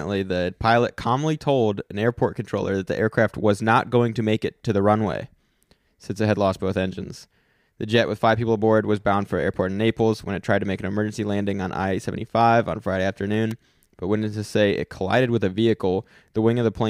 the pilot calmly told an airport controller that the aircraft was not going to make it to the runway since it had lost both engines. The jet with five people aboard was bound for an airport in Naples when it tried to make an emergency landing on I 75 on Friday afternoon, but witnesses say it collided with a vehicle, the wing of the plane